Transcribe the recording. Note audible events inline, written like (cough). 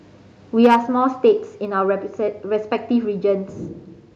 we are small states in our (unintelligible) respective regions